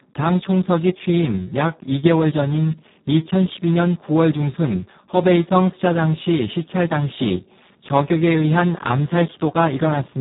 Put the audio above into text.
당 총석이 취임 약 2개월 전인 2012년 9월 중순 허베이성 수자장시 시찰 당시 저격에 의한 암살 시도가 일어났습니다.